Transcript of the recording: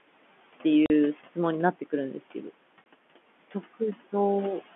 ていう質問になってくるんですけど。特徴。